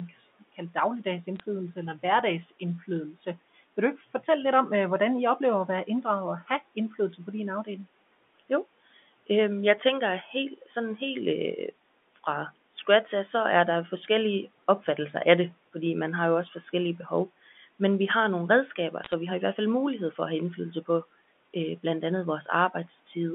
kan kalde dagligdags indflydelse eller hverdagsindflydelse. Vil du ikke fortælle lidt om, øh, hvordan I oplever at være inddraget og have indflydelse på din afdeling? Jo, øhm, jeg tænker helt, sådan helt øh, fra scratch af, så er der forskellige opfattelser af det, fordi man har jo også forskellige behov. Men vi har nogle redskaber, så vi har i hvert fald mulighed for at have indflydelse på øh, blandt andet vores arbejdstid